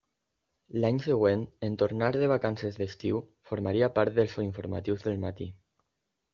L'any següent, en tornar de vacances d'estiu formaria part dels informatius del matí.